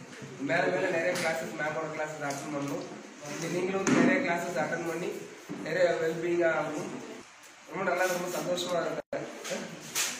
மேலே மேலே நிறைய கிளாஸஸ் மேப்போட கிளாஸஸ் அட்டன் பண்ணணும் நீங்களும் வந்து நிறைய கிளாஸஸ் அட்டன் பண்ணி நிறைய வெல்பீயிங்காக ஆகணும் ரொம்ப நல்லா ரொம்ப சந்தோஷமாக இருந்தேன்